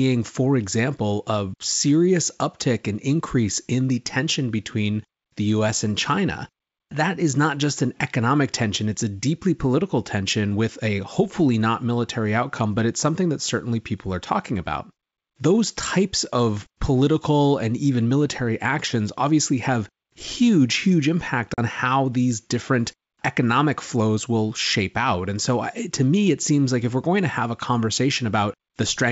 for example, a serious uptick and increase in the tension between the US and China. That is not just an economic tension, it's a deeply political tension with a hopefully not military outcome, but it's something that certainly people are talking about. Those types of political and even military actions obviously have huge, huge impact on how these different economic flows will shape out. And so, to me, it seems like if we're going to have a conversation about the strength